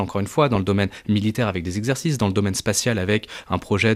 encore une fois, dans le domaine militaire avec des exercices, dans le domaine spatial avec un projet